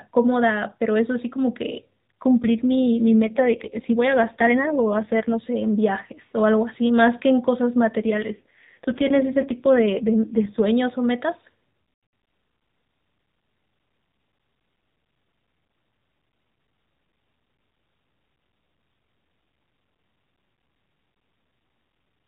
cómoda, pero eso sí como que cumplir mi, mi meta de que si voy a gastar en algo, va a ser, no sé, en viajes o algo así, más que en cosas materiales. ¿Tú tienes ese tipo de, de, de sueños o metas?